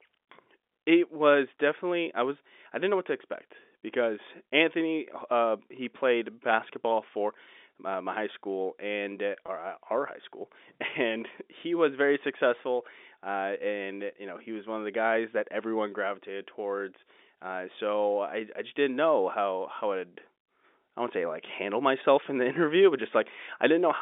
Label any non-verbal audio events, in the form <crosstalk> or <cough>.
it was definitely i was i didn't know what to expect because anthony uh, he played basketball for uh, my high school and uh, our, our, high school <laughs> and he was very successful uh, and you know he was one of the guys that everyone gravitated towards uh, so I, I just didn't know how how it. I won't say like handle myself in the <laughs> interview, but just like I didn't know